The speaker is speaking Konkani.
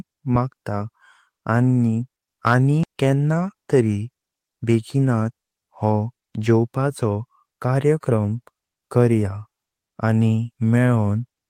मांगता आनि अनिंग केन्ना तरी बेगीण आहो जोवपाचो कार्यक्रम कार्य आनि मेळों